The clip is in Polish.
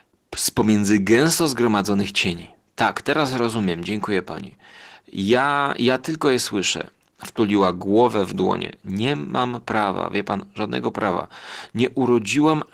Z pomiędzy gęsto zgromadzonych cieni. Tak, teraz rozumiem, dziękuję pani. Ja, ja tylko je słyszę. Wtuliła głowę w dłonie. Nie mam prawa, wie pan, żadnego prawa. Nie urodziłam